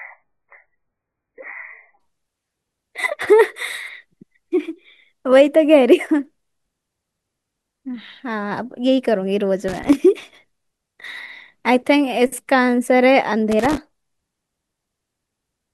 वही तो कह रही हूँ हाँ अब यही करूंगी रोज मैं आई थिंक इसका आंसर है अंधेरा